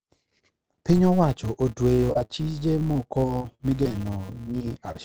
Piny owacho otueyo achije moko migeno ni